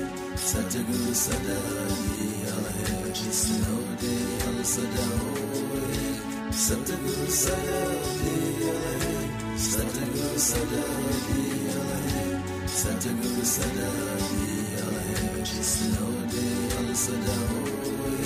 Sadaguru sadadi alahe Sinode al sadahoe Sadaguru sadadi alahe Sadaguru sadadi alahe Sadaguru sadadi slow dance down.